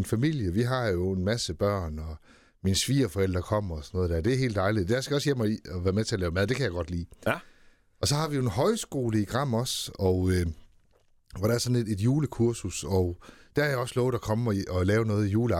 familie. Vi har jo en masse børn, og mine svigerforældre kommer og sådan noget der. Det er helt dejligt. Jeg skal også hjem og være med til at lave mad. Det kan jeg godt lide. Ja. Og så har vi jo en højskole i Gram også, og øh, hvor der er sådan et, et julekursus, og der har jeg også lovet at komme og, og lave noget